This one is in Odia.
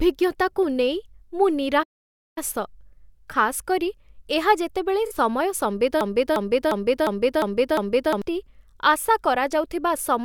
ଅଭିଜ୍ଞତାକୁ ନେଇ ମୁଁ ନିରାଶ, ଖାସ୍ କରି ଏହା ଯେତେବେଳେ ସମୟସମ୍ବେଦନଶୀଳ ପ୍ୟାକେଜ୍ଟି ଆଶା କରାଯାଉଥିବା